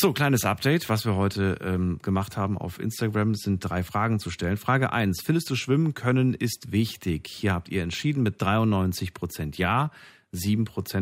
So, kleines Update, was wir heute ähm, gemacht haben auf Instagram, sind drei Fragen zu stellen. Frage 1, findest du schwimmen können ist wichtig? Hier habt ihr entschieden mit 93 Prozent Ja, 7 Prozent